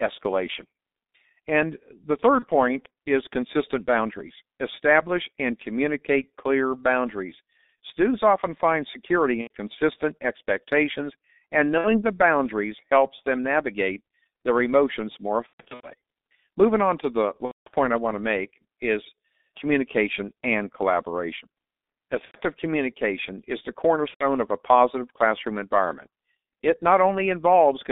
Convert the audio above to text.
escalation. And the third point is consistent boundaries. Establish and communicate clear boundaries. Students often find security consistent expectations, and the boundaries helps them navigate their emotions more effectively. Moving on to the last point I want to make is communication and collaboration. Effective communication is the cornerstone of a positive classroom environment. It not only involves